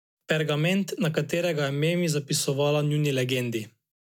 Pergament, na katerega je Memi zapisovala njuni legendi.